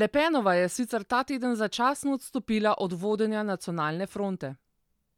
Le Penova je sicer ta teden začasno odstopila od vodenja Nacionalne fronte.